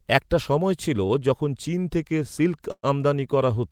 একটা সময় ছিল, যখন চীন থেকে সিল্ক আমদানি করা হতো।